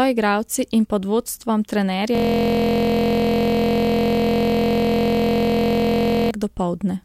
soigralci in pod vodstvom trenerja torek dopoldne.